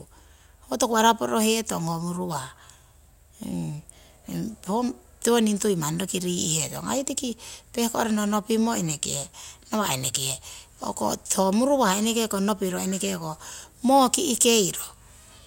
ho toku araporohetong ho muruwah tiwoning tui manni roki rii'hetong. aii tiki pehko'rano nopimo eneke nawah eneke ho muruwah eneke nopimo eneke ko moo